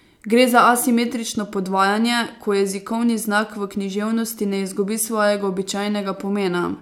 Gre za asimetrično podvajanje, ko jezikovni znak v književnosti ne izgubi svojega običajnega pomena,